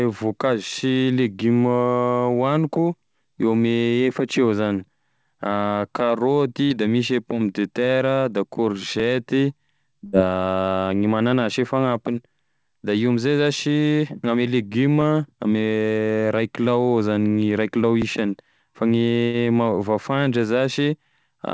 voankazo sy legioma hoaniko eo amin' ny efatra eo zany: karaoty, da misy e pomme de terra, da corgety da gne magnanasy e fagnampiny, da io amzay zashy gn'ame legioma ame ray kilao eo zany ray kilao isany fa gne ma- vafandry zash